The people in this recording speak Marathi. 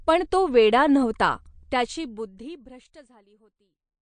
पण तो वेडा नव्हता, त्याची बुद्धि भ्रष्ट झाली होती.